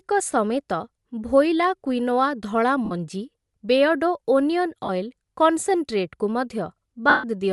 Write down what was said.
ସମେତ, ଭୋଇଲା କ୍ୱିନୋଆ ଧଳା ମଞ୍ଜି‌, ବେୟର୍ଡ଼ୋ ଓନିଅନ୍ ଅଏଲ୍ କନ୍‌ସେନ୍‌ଟ୍ରେଟ୍‌ କୁ ମଧ୍ୟ ବାଦ୍